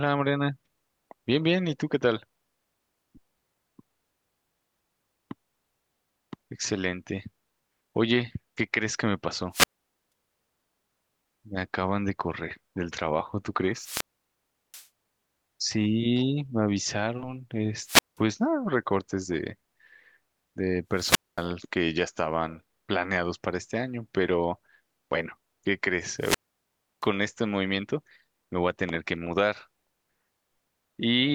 Mariana, bien, bien, ¿y tú qué tal? Excelente. Oye, ¿qué crees que me pasó? Me acaban de correr del trabajo, ¿tú crees? Sí, me avisaron, este, pues nada, recortes de, de personal que ya estaban planeados para este año, pero bueno, ¿qué crees? con este movimiento me voy a tener que mudar y